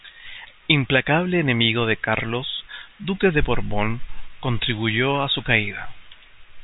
Implacable enemigo de Carlos, Duque de Borbón, contribuyó a su caída.